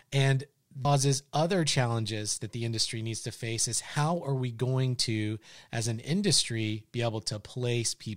And causes other challenges that the industry needs to face is how are we going to as an industry be able to place